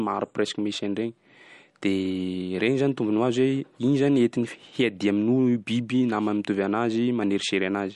maromaro presque an'iregny. De regny zany tombony ho azy hoe igny zany entiny fi- hiadia amin'o- biby namany mitovy anazy, manerisery anazy.